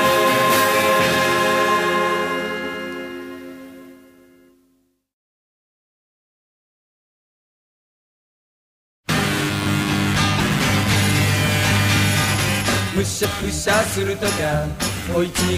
「むしくしゃするとかこいつに